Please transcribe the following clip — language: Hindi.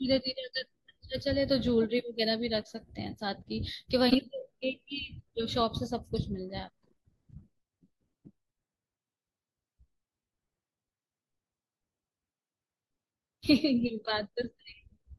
धीरे धीरे अगर अच्छा चले तो ज्वेलरी वगैरह भी रख सकते हैं साथ की कि वहीं से एक ही शॉप से सब कुछ मिल जाए आपको। ये बात तो सही-